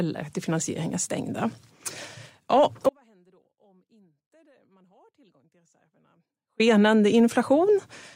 källor till finansiering är stängda. Ja, och Skenande inflation,